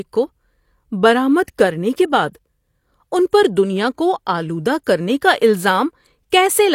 کو برآمد کرنے کے بعد ان پر دنیا کو آلودہ کرنے کا الزام کیسے